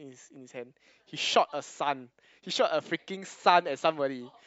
is insane he shot a sun he shot a freaking sun at somebody